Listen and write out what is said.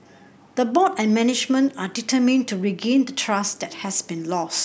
the board and management are determined to regain the trust that has been lost